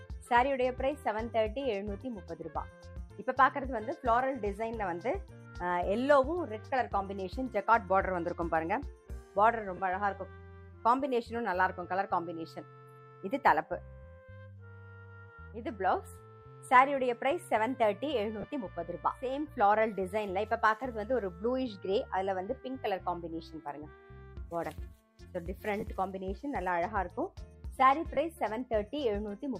சாரியுடைய price seven thirty எழுநூற்றி முப்பது ரூபா இப்போ பார்க்குறது வந்து ஃப்ளாரல் டிசைனில் வந்து எல்லோவும் red colour combination jacquard border வந்திருக்கும் பாருங்கள் பார்டர் ரொம்ப அழகாக இருக்கும் காம்பினேஷனும் நல்லாயிருக்கும் கலர் காம்பினேஷன் இது தலைப்பு இது பிளவுஸ் சாரியுடைய பிரைஸ் செவன் தேர்ட்டி எழுநூத்தி முப்பது ரூபாய் சேம் ஃபிளாரல் டிசைன்ல இப்ப பாக்குறது வந்து ஒரு ப்ளூயிஷ் கிரே அதுல வந்து பிங்க் கலர் காம்பினேஷன் பாருங்க பார்டர் டிஃப்ரெண்ட் காம்பினேஷன் நல்லா அழகா இருக்கும் சாரி பிரைஸ் செவன் தேர்ட்டி எழுநூத்தி